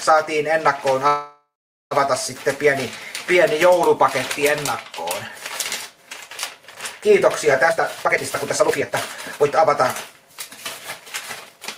saatiin ennakkoon avata sitten pieni, pieni joulupaketti ennakkoon. Kiitoksia tästä paketista, kun tässä luki, että voit avata